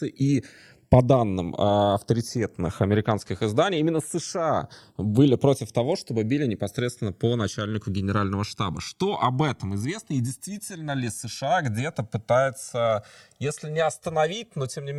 и по данным а, авторитетных американских изданий, именно США были против того, чтобы били непосредственно по начальнику генерального штаба. Что об этом известно и действительно ли США где-то пытается, если не остановить, но тем не